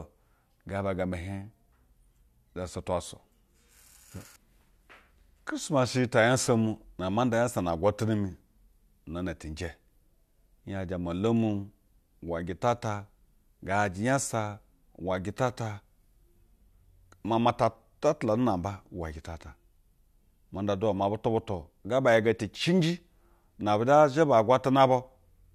om gaaba ɛɛ gɛ mɛ hiej? Za sa mu na ama nda unyasa na agwatana mu naa na te njɛ nyaje ame olom uwa jito ata, ngaa yoje unyasa uwa jita ata. Mama ta tatulanu namba uwe bu̱tu̱ butu̱ ga ba yoga ticinji ba ni zhe zheha agwatana abu